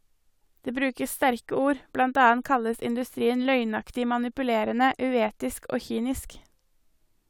Det brukes sterke ord , blant annet kalles industrien løgnaktig, manipulerende, uetisk og kynisk.